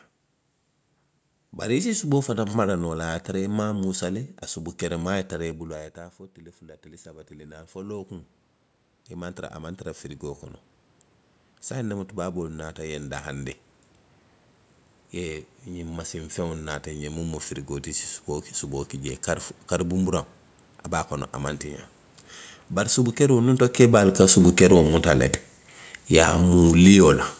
Bari i si suboo fanaŋ mara noo le a ye a tara i maŋ a musaali a subu keremaa ye tara i bulu, a ye taa fo tili fula, tili saba, tili naani, fo lookuŋ. a maŋ tara, a maŋ tara firigoo kono. saayiŋ noŋ tubaaboolu naata i ye ndahaandi. I ye xňiŋ masiŋ feŋolu naati, ňiŋ miŋ mu firigoo ti i si suboo, i si suboo ki jee kari fu, kari bunburaŋo, a be a kono a maŋ tixaa. bari subu keroo, nuŋ to keebaalu ka subu keroo muta le, i ye a muu lio la,